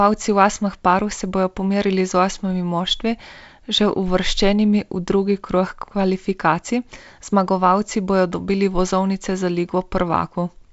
zmagovalci osmih parov se bodo pomerili z osmimi moštvi, že uvrščenimi v drugi krog kvalifikacij, zmagovalci bodo dobili vozovnice za ligo prvakov.